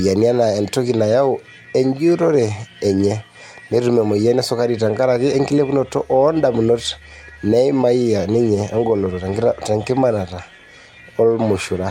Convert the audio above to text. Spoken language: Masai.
iropiyiani enaa entoki nayaua eejutore enye, netum emoyian esukari tenkari enkilepunoto oo damunot neimayia ninye egoloto tenkiminata oolmushara